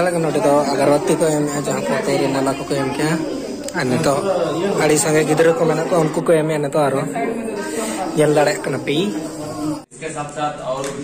अगरबत्ती को तेरी नला को नीत संगे गिद्र को उनको को नीत और जल दड़ा पी इसके साथ साथ और